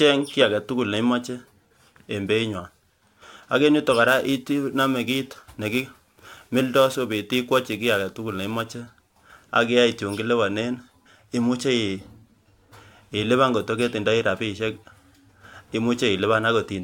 icheng kiy aketukul neimoche eng beinywan ak eng yuton kora inome kit nekimildoo asikobiitb ikwochi kiy aketukul neimoche ak yeit yuun kilibonen imuche ilipinan ngotko ketindoi rapisiiek, imuche ilipan akot iliban